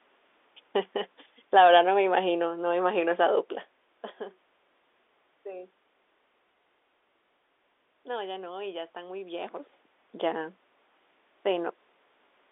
La verdad no me imagino, no me imagino esa dupla. Sí. No, ya no, y ya están muy viejos. Ya, sí, no.